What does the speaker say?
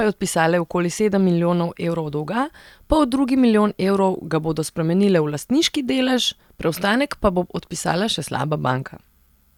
odpisale okoli sedem milijonov evrov dolga, poldrugi milijon evrov ga bodo spremenile v lastniški delež, preostanek pa bo odpisala še slaba banka.